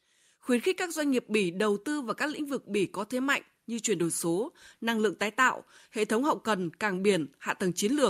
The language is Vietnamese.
Khuyến khích các doanh nghiệp Bỉ đầu tư vào các lĩnh vực Bỉ có thế mạnh như chuyển đổi số, năng lượng tái tạo, hệ thống hậu cần, cảng biển, hạ tầng chiến lược,